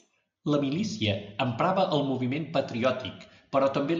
La Milícia emparava el moviment patriòtic, però també